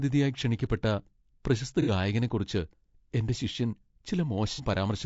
ക്ഷണിക്കപ്പെട്ട പ്രശസ്ത ഗായകനെ കുറിച്ച് എന്റെ ശിഷ്യൻ ചില മോശം പരാമർശങ്ങൾ